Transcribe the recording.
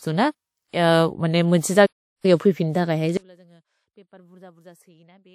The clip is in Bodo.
बुस्तु न, मेने मेन्चे जगे अपुइफिन्द कह है, जिबिल जन्ग् पपेर्बुर्ज बुर्ज सिकिन, बे,